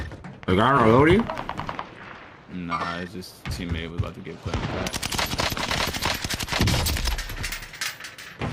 The guy on loading. Nah, it's just teammate was about to get put in the back.